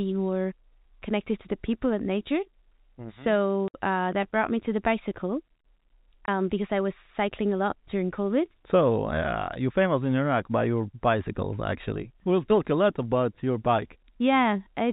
be more connected to the people and nature. Mm-hmm. So uh, that brought me to the bicycle um, because I was cycling a lot during COVID. So uh, you're famous in Iraq by your bicycles, actually. We'll talk a lot about your bike. Yeah, it's